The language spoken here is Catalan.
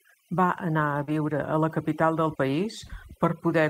Va anar a viure a la capital del país per poder